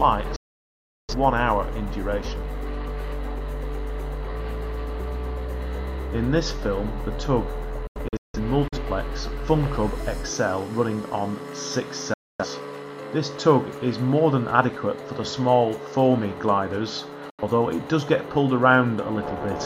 flights 1 hour in duration. In this film, The Tug is a multiplex Funcub XL running on 6 cells. This tug is more than adequate for the small foamy gliders, although it does get pulled around a little bit